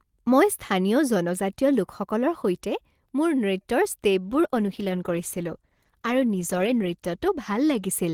মই স্থানীয় জনজাতীয় লোকসকলৰ সৈতে মোৰ নৃত্যৰ ষ্টেপবোৰ অনুশীলন কৰিছিলো আৰু নিজৰে নৃত্যটো ভাল লাগিছিল।